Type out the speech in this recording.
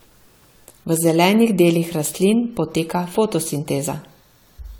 V zelenih delih rastlin poteka fotosinteza.